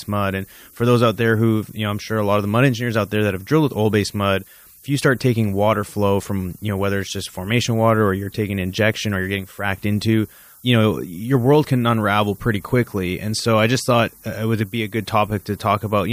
mud and for those out there who you know i'm sure a lot of the mud engineers out there that have drilled with oil-based mud if you start taking water flow from, you know, whether it's just formation water or you're taking injection or you're getting fracked into, you know, your world can unravel pretty quickly. And so I just thought uh, it would be a good topic to talk about, you